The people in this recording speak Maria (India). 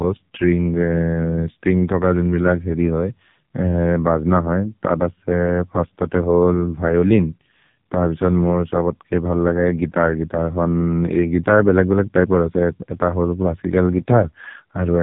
String, string थोक जुन् बिलग् हेरि होइ, भज्न होइ, तद् असे फिर्स्त् थोते होल् विओलिन्। तर् पिशोद् मोर् सबत् के भल् लगय्, गितर्, गितर्, हान् ये गितर् बिलग्-बिलग् त्य्पे और् असे, एत होल् च्लस्सिचल् गुइतर्। अरो